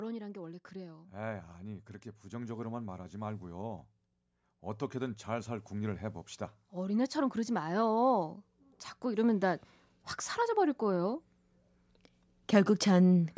결혼이란 게 원래 그래요. 에 아니 그렇게 부정적으로만 말하지 말고요. 어떻게든 잘 살 궁리를 해봅시다. 어린애처럼 그러지 마요. 자꾸 이러면 나 확 사라져버릴 거예요. 결국 전